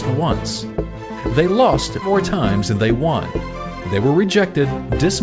once. They lost more times than they won. They were rejected,